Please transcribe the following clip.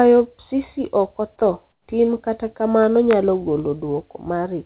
biopsisi ok othor tim kata kamano nyalo golo duoko mar